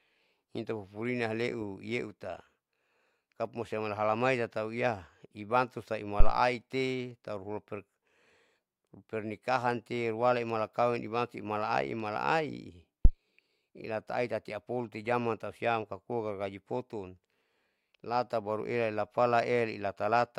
ipupurina haleu iyeuta kapula malusia halamai atau hiya ibantu taimala aite tauhula ipernikahan te imala imala kaein imala ai imala ai imala ai tatiapoluijaman tausiam pogargaji potun lata baru elali lapala erali lata lata,